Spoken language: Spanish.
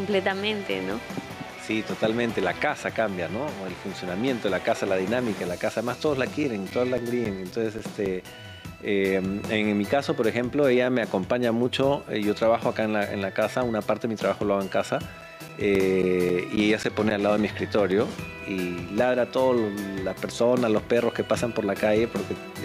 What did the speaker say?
completamente, ¿no? Sí, totalmente. La casa cambia, ¿no? El funcionamiento de la casa, la dinámica de la casa. Además, todos la quieren, todos la quieren. Entonces, este, em, en mi caso, por ejemplo, ella me acompaña mucho. Eh, yo trabajo acá en la, casa. Una parte de mi trabajo lo hago en casa. Eh, y ella se pone al lado de mi escritorio y ladra a todas las personas, los perros que pasan por la calle, porque